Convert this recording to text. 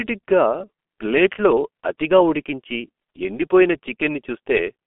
క్రిటిక్గా, ప్లేట్లో అతిగా ఉడికించి, ఎండిపోయిన చికెన్ని చూస్తే